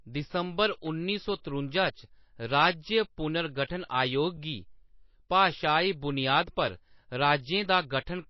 दिसंबर उन्नी सौ तरुंजा च, राज्य पुनर्गठन आयोग गी भाशाई बुनियाद पर राज्यें दा गठन